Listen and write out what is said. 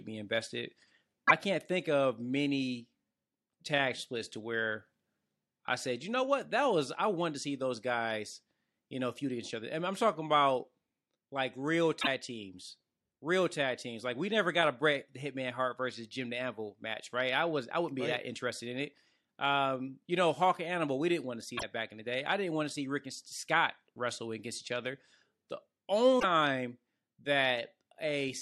me invested, I can't think of many tag splits to where I said, you know what, that was I wanted to see those guys, you know, feud against each other. And I'm talking about like real tag teams real tag teams. Like we never got a Bret the Hitman Hart versus Jim the Anvil match, right? I was I wouldn't be right. that interested in it. Um, you know, Hawk and Animal, we didn't want to see that back in the day. I didn't want to see Rick and Scott wrestle against each other. The only time that a